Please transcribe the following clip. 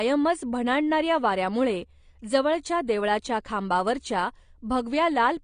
कायमच भणाणणाऱ्या वाऱ्यामुळे जवळच्या देवळाच्या खांबावरच्या भगव्या लाल